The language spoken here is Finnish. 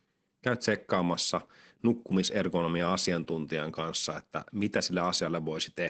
käy tsekkaamassa nukkumisergonomia asiantuntijan kanssa, että mitä sille asialle voisi